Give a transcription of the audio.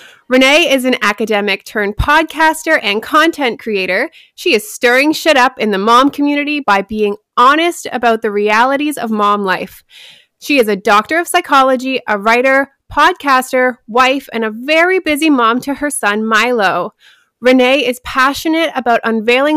Renee is an academic turned podcaster and content creator. She is stirring shit up in the mom community by being honest about the realities of mom life. She is a doctor of psychology, a writer, podcaster, wife, and a very busy mom to her son, Milo. Renee is passionate about unveiling